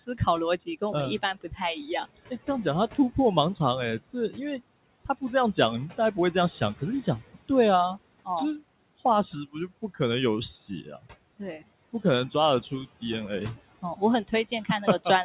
思考逻辑，跟我们一般不太一样。哎，这样讲他突破盲肠，哎，这因为。他不这样讲，大家不会这样想。可是你讲，对啊，就是化石不就不可能有血啊？对，不可能抓得出 DNA。哦，我很推荐看那个专